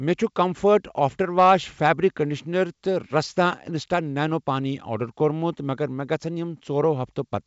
مےٚ چھ Comfort after wash fabric conditioner تہ رسنا اِنسٹا نیٖنٛبوٗ پانی آرڈر کوٚرمُت مگر مےٚ گژھَن یِم ژورو ہفتو پتہٕ